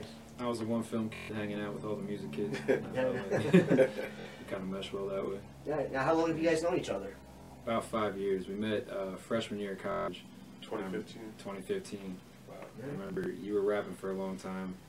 I was the one film kid hanging out with all the music kids. like kind of mesh well that way. Yeah. Now, how long have you guys known each other? About five years. We met uh, freshman year of college. 2015. 2015. Wow. I remember you were rapping for a long time,